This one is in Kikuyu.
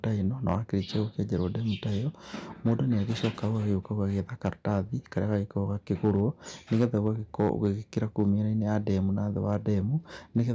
ta ĩno, nawakĩrĩkia kwenjerwo demu ta ĩno, mũndũ nĩagĩcokaga ũgagĩũka ũgetha karatathi karĩa gakoragwo gakĩgũrwo, nĩgetha ũgagĩkorwo ũgĩgĩkĩra kũu mĩena-inĩ ya demu na thĩ wa demu, nĩgetha